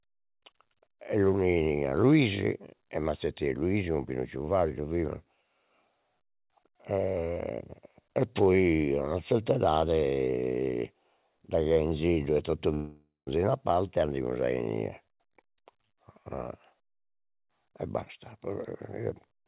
e lu nein a Luisi e m'azzetteit Luisi cun Pinucciu Vargiu fimus e poi a una zerta edade daghi Ainzeddu e Toto ponzein a parte andemus a, inie e e basta